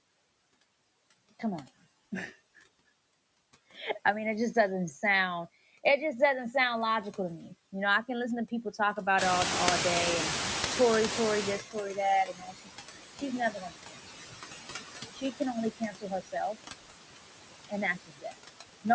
Come on now. I mean, it just doesn't sound it just doesn't sound logical to me. You know, I can listen to people talk about it all all day and Tory, Tory this, Tory that, and all. She's she's never gonna be canceled. She can only cancel herself, and that's just that.